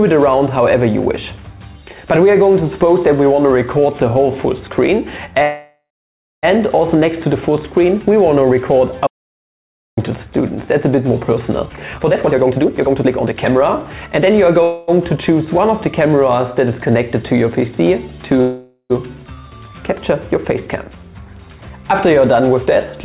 it around however you wish. But we are going to suppose that we want to record the whole full screen and also next to the full screen we want to record our to the students. That's a bit more personal. For that what you're going to do, you're going to click on the camera and then you are going to choose one of the cameras that is connected to your PC to capture your face cam. After you're done with that,